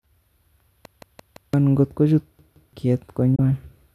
Teben chebon ng'ot kochut ng'okyet konywan